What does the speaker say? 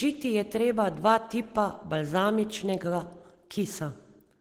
Ločiti je treba dva tipa balzamičnega kisa.